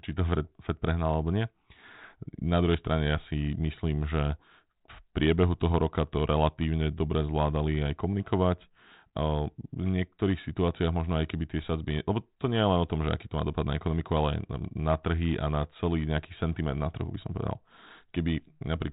či to Fed prehnal alebo nie. Na druhej strane ja si myslím, že v priebehu toho roka to relatívne dobre zvládali aj komunikovať. V niektorých situáciách možno aj keby tie sadzby, lebo to nie je len o tom, že aký to má dopad na ekonomiku, ale aj na trhy a na celý nejaký sentiment na trhu by som povedal. Keby napríklad